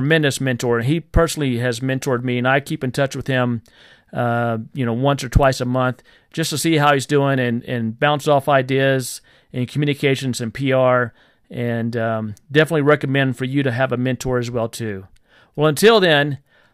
tremendous mentor. And he personally has mentored me, and I keep in touch with him. Uh, you know, once or twice a month, just to see how he's doing and and bounce off ideas in communications and PR. And um, definitely recommend for you to have a mentor as well too. Well, until then,